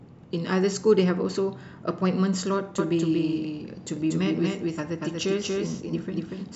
in other school they have also appointment slot to be to be met with other teacher in different